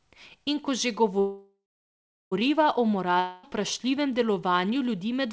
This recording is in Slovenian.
In ko že govoriva o moralno vprašljivem delovanju ljudi med